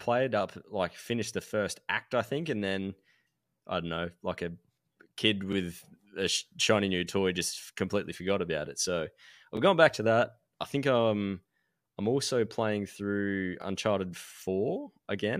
played up like finished the first act, I think, and then I don't know, like a kid with a shiny new toy, just completely forgot about it. So I'm going back to that. I think um I'm also playing through Uncharted Four again.